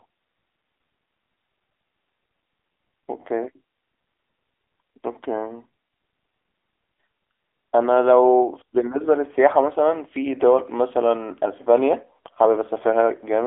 اوكي اوكي انا لو بالنسبه للسياحه مثلا في دول مثلا اسبانيا حابب اسافرها جامد